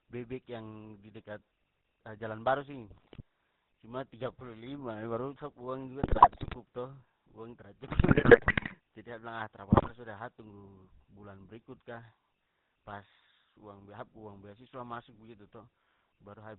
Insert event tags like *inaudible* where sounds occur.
bebek yang di dekat jalan baru sini, cuma tiga puluh lima baru sa pu uang juga tra cukup to, uang tra cukup *laughs* sudah jadi sa bilang *hesitation* trapapa sudah, sa tunggu bulan berikut ka, pas uang *unintelligible* sa pu uang beasiswa masuk begitu to, baru sa